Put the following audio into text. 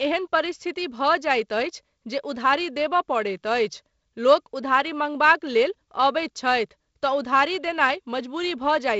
एहन परिस्थिति भऽ जाइत अछि जे उधारी देबय पड़ैत अछि, लोक उधारी मँगबाक लेल अबैत छथि तँ उधारी देनाय मजबूरी भऽ जाइत